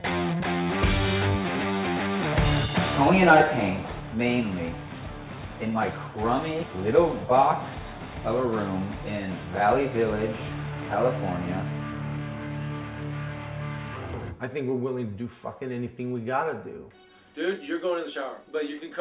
Tony and I paint mainly in my crummy little box of a room in Valley Village, California. I think we're willing to do fucking anything we gotta do. Dude, you're going in the shower, but you can